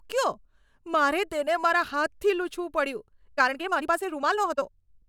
થૂંક્યો! મારે તેને મારા હાથથી લૂછવું પડ્યું કારણ કે મારી પાસે રૂમાલ નહોતો.